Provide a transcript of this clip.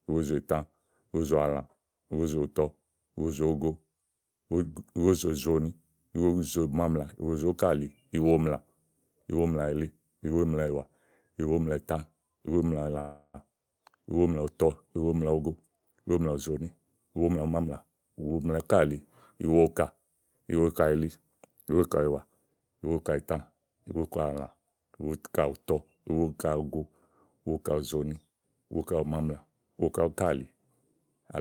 ìwozòìtã, ìwozòàlã, ìwozòùtɔ, ìwozòugo, íwozòùzòòni, ìwozòùmaamlà, ìwozòúkàli, ìwomlà, ìwomlàìli, ìwomlàìwà, ìwomlàìtã, ìwomlààlã, ìwomlàùtɔ, ìwomlàugo, ìwomlàùzòòni, ìwomlàùmaamlà, ìwomlàúkàli, ìwokà, ìwokàìli, ìwokàìwà, ìwokàìtã, ìwokààlã, ìwokàùtɔ, ìwokàugo, ìwokàùzòòni, ìwokàùmaamlà, ìwokàúkàli,